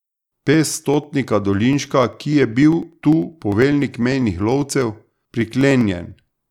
Pes stotnika Dolinška, ki je bil tu poveljnik mejnih lovcev, priklenjen.